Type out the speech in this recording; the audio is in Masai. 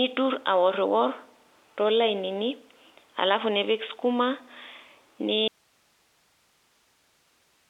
nitur aorwor to lainini alafu nipik sukuma,